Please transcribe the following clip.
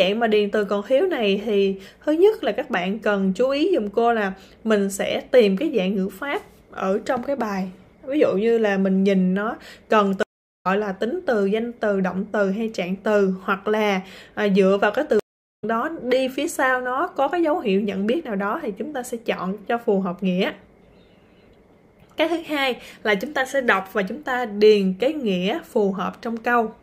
dạng mà điền từ còn thiếu này thì thứ nhất là các bạn cần chú ý dùm cô là mình sẽ tìm cái dạng ngữ pháp ở trong cái bài ví dụ như là mình nhìn nó cần từ loại là tính từ danh từ động từ hay trạng từ hoặc là à, dựa vào cái từ đó đi phía sau nó có cái dấu hiệu nhận biết nào đó thì chúng ta sẽ chọn cho phù hợp nghĩa cái thứ hai là chúng ta sẽ đọc và chúng ta điền cái nghĩa phù hợp trong câu